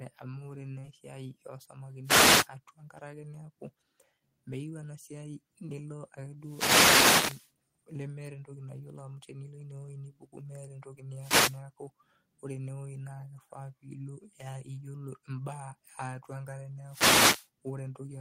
amu ore naa esiai oosamakini naa eniatua enkare neeku meyieu ena siai nilo ake duo enaa oltung'ani lemeeta entoki nayiolo, nilo inewueji nipuku miata entoki niata neeku ore inewueji naa kifaa piilo iyiolo imbaa e atua enkare neeku ore entoki